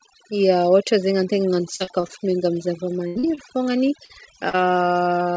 Ya, ôhatra zegny antegna hagnagno sakafo miainga amy zava-maniry fôgnany,